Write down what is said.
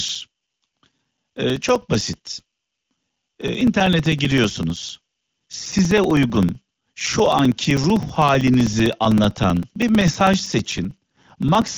Ee, çok basit. Ee, internete giriyorsunuz. Size uygun şu anki ruh halinizi anlatan bir mesaj seçin.